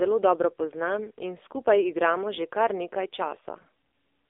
zelo dobro poznam in skupaj igramo že kar nekaj časa.